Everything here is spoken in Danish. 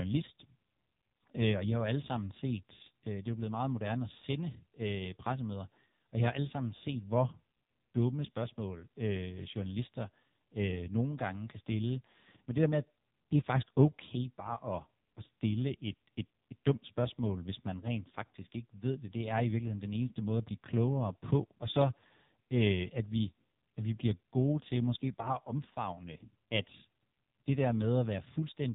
journalist, øh, og jeg har jo alle sammen set, øh, det er jo blevet meget moderne at sende øh, pressemøder, og jeg har alle sammen set, hvor dumme spørgsmål øh, journalister øh, nogle gange kan stille. Men det der med, at det er faktisk okay bare at, at stille et, et et dumt spørgsmål, hvis man rent faktisk ikke ved det. Det er i virkeligheden den eneste måde at blive klogere på. Og så, øh, at, vi, at vi bliver gode til måske bare at omfavne, at det der med at være fuldstændig